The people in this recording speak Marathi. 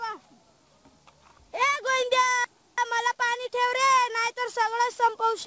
ए गोविंद्या मला पाणी ठेव रे नाहीतर सगळं संपवशील